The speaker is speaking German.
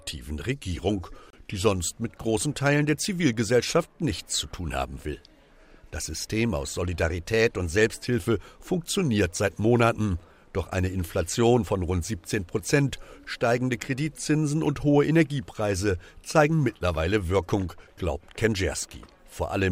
Regierung, die sonst mit großen Teilen der Zivilgesellschaft nichts zu tun haben will. Das System aus Solidarität und Selbsthilfe funktioniert seit Monaten. Doch eine Inflation von rund 17 Prozent, steigende Kreditzinsen und hohe Energiepreise zeigen mittlerweile Wirkung, glaubt Kenjerski. Vor allem